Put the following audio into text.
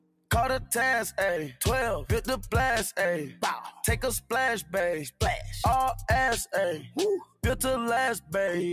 Call the task, ayy. 12, hit the blast, ayy. Bow. Take a splash, babe. Splash. All ass, ayy. Woo. Built to last, bay.